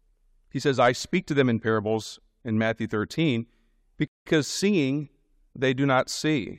He says, I speak to them in parables in Matthew 13 because seeing they do not see,